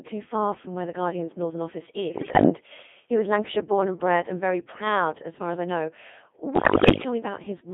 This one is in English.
too far from where the Guardian's Northern Office is. And he was Lancashire born and bred and very proud, as far as I know. What else can you tell me about his